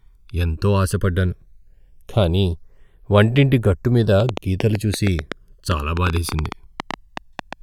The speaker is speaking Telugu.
ఎంతో ఆశపడ్డాను. కానీ వంటింటి గట్టు మీద గీతలు చూసి చాలా బాధేసింది.